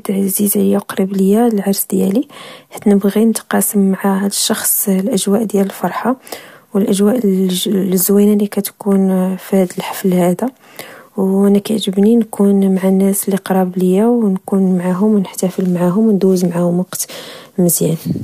عزيز عليا و قريب ليا لعرس ديالي، حيت نبغي نتقاسم معاه هاد الشخص الأجواء ديال الفرحة ، و الأجواء الزوينة لكتكون فهاد الحفل هدا، و أنا كعجبني نكون معا ناس لقراب ليا، ونكون معاهم ونحتفل معاهم وندوز معاهم وقت مزيان